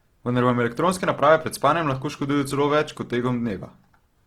Vendar vam elektronske naprave pred spanjem lahko škodujejo celo več, kot tekom dneva.